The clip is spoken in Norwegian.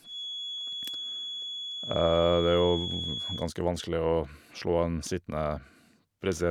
Det er jo ganske vanskelig å slå en sittende president.